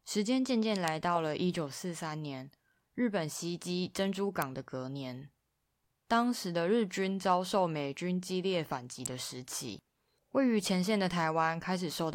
时间渐渐来到了一九四三年，日本袭击珍珠港的隔年，当时的日军遭受美军激烈反击的时期，位于前线的台湾开始受